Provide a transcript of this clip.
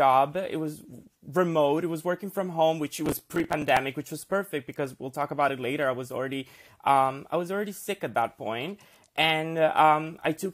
job. It was remote. It was working from home, which was pre-pandemic, which was perfect because we'll talk about it later. I was already um, I was already sick at that point, and um, I took